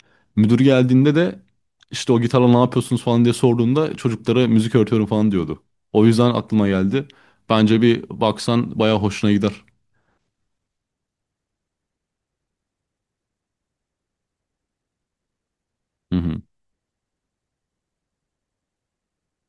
Müdür geldiğinde de işte o gitarla ne yapıyorsunuz falan diye sorduğunda çocuklara müzik öğretiyorum falan diyordu. O yüzden aklıma geldi. Bence bir baksan bayağı hoşuna gider. Hı hı.